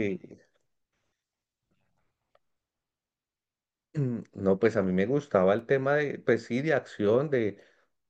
que, mm, no, pues a mí me gustaba el tema de, pues sí, de acción, de,